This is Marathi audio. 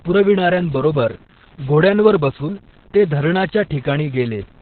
पुरविणाऱ्यांबरोबर, घोड्यांवर बसून ते धरणाच्या ठिकाणी गेले.